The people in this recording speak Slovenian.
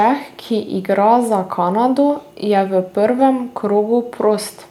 Čeh, ki igra za Kanado, je v prvem krogu prost.